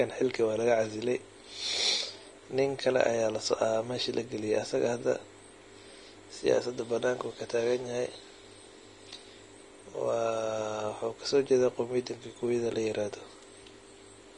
xiilka waa lagaa casiile nin kaale aya meshaa laa gaaliye. asagaa hadaa siyasadaa banankuu kaa tagaan yahaay. waa wxu kasoo jeeda qowmiyadaa Kikuyada laa yirahdoo.